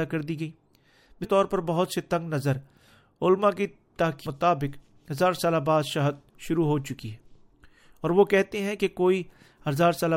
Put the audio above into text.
کر دی گئیں طور پر بہت سے تنگ نظر علماء کی تاکید مطابق ہزار سالہ بادشاہت شروع ہو چکی ہے اور وہ کہتے ہیں کہ کوئی ہزار سالہ